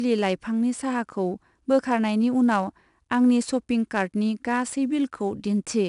मुलि लाइफांनि साहाखौ बोखारनायनि उनाव आंनि श'पिं कार्टनि गासै बिलखौ दिन्थि।